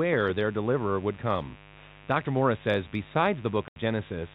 where their deliverer would come. Dr. Morris says besides the book Genesis,